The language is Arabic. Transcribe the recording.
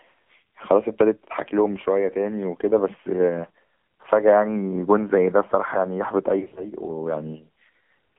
خلاص ابتدت تضحك لهم شوية تاني وكده بس آه، فجأة يعني جون زي ده الصراحة يعني يحبط أي فريق ويعني